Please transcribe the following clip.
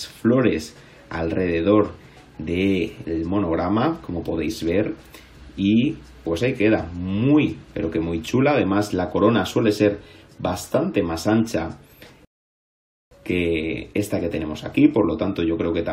flores alrededor del monograma, como podéis ver, y pues ahí queda, muy, pero que muy chula. Además, la corona suele ser bastante más ancha que esta que tenemos aquí, por lo tanto yo creo que